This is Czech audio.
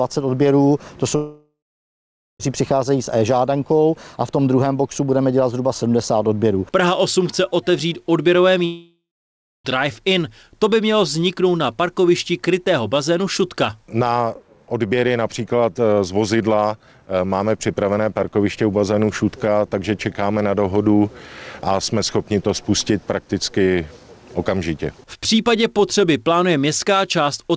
odběrů, to jsou kteří přicházejí s e-žádankou a v tom druhém boxu budeme dělat zhruba 70 odběrů. Praha 8 chce otevřít odběrové drive-in. To by mělo vzniknout na parkovišti krytého bazénu Šutka. Na odběry například eh, z vozidla. Eh, máme připravené parkoviště u bazénu Šutka, takže čekáme na dohodu a jsme schopni to spustit prakticky okamžitě. V případě potřeby plánuje městská část